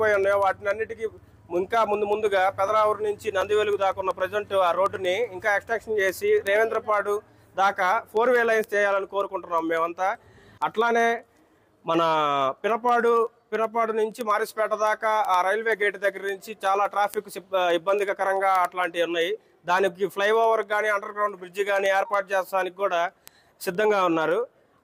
ఉన్నాయో వాటిని అన్నిటికీ ఇంకా ముందు ముందుగా పెదరావూరు నుంచి నందివేలుగు దాకా ఉన్న ప్రజెంట్ ఆ రోడ్డుని ఇంకా ఎక్స్టెన్షన్ చేసి రేవేంద్రపాడు దాకా ఫోర్ వే లైన్స్ చేయాలని కోరుకుంటున్నాం మేమంతా అట్లానే మన పిరపాడు పిరపాడు నుంచి మారిస్పేట దాకా ఆ రైల్వే గేట్ దగ్గర నుంచి చాలా ట్రాఫిక్ ఇబ్బందికరంగా అట్లాంటివి ఉన్నాయి దానికి ఫ్లైఓవర్ కానీ అండర్ గ్రౌండ్ బ్రిడ్జ్ కానీ ఏర్పాటు చేస్తానికి కూడా సిద్ధంగా ఉన్నారు